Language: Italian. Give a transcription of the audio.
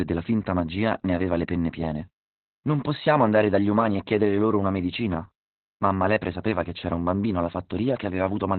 che della finta magia ne aveva le penne piene. Non possiamo andare dagli umani e chiedere loro una medicina. Mamma Lepre sapeva che c'era un bambino alla fattoria che aveva avuto mal